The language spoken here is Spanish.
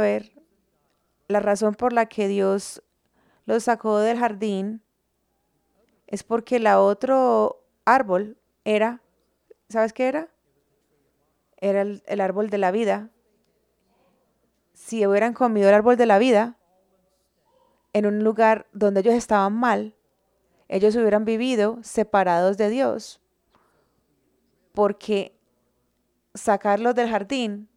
ver, la razón por la que Dios los sacó del jardín es porque el otro árbol era, ¿sabes qué era? Era el, el árbol de la vida. Si hubieran comido el árbol de la vida en un lugar donde ellos estaban mal, ellos hubieran vivido separados de Dios, porque sacarlos del jardín